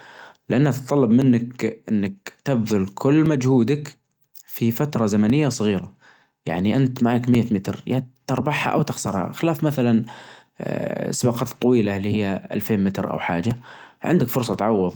للمطبخ وللحياة وللتليفزيون، يكون فيه مثلا ألعاب أو بلايستيشن أو شي، يكون فيه مساحة واسعة